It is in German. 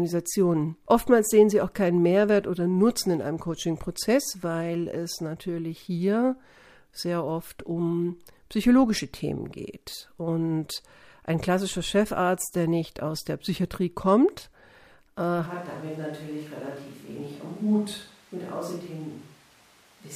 Organisation. Oftmals sehen sie auch keinen Mehrwert oder Nutzen in einem Coaching-Prozess, weil es natürlich hier sehr oft um psychologische Themen geht. Und ein klassischer Chefarzt, der nicht aus der Psychiatrie kommt, äh, hat damit natürlich relativ wenig am Hut. Und außerdem wissen